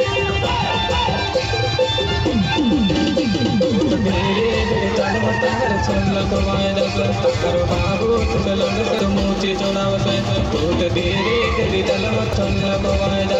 भगवान बाहु मूचे चुनाव भूत धीरे धीरे चलव संग भगवान